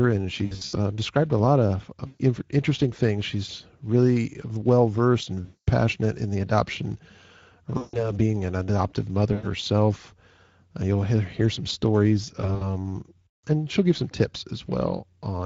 and she's uh, described a lot of, of inf- interesting things. She's really well versed and passionate in the adoption being an adoptive mother herself. Uh, you'll hear, hear, some stories. Um, and she'll give some tips as well on